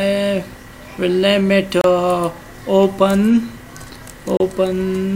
I will name uh, open open